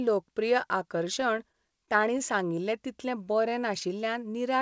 लोकप्रिय आकर्शण तांणी सांगिल्लें तितलें बरें नाशिल्ल्यान निराश